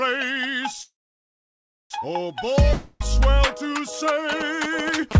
race. Oh boy, it's swell to